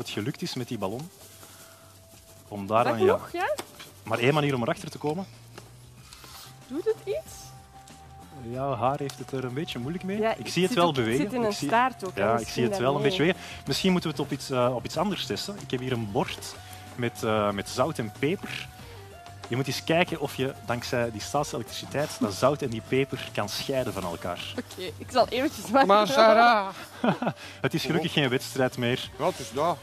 het gelukt is met die ballon. Om daar ja, Maar één manier om erachter te komen. Doet het iets? Jouw haar heeft het er een beetje moeilijk mee. ik, zie het wel bewegen. Het in staart ook. Ja, ik zie het wel een beetje bewegen. Misschien moeten we het op iets, eh, op iets anders testen. Ik heb hier een bord met, eh, met zout en peper. Je moet eens kijken of je dankzij die staatselektriciteit dat zout en die peper kan scheiden van elkaar. Oké, ik zal eventjes maken. Maar Sarah! het is gelukkig geen wedstrijd meer. Wat is dat?